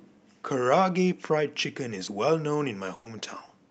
Karaage Fried Chicken is well known in my hometown